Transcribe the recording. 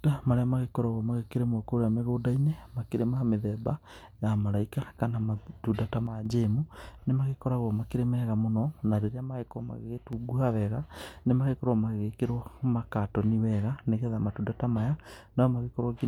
marĩa magĩkoragwo magĩkĩrĩmwo kũrĩa mĩgũnda-inĩ makĩrĩ ma mĩthemba ya maraika kana matunda ta ma njemũ, nĩmagĩkoragwo makĩrĩ mega mũno na rĩrĩa magĩkorwo magĩgĩtunguha wega nĩmagĩkoragwo magĩgĩkĩrwo makatoni wega, nĩgetha matunda ta maya nomagĩkorwo nginya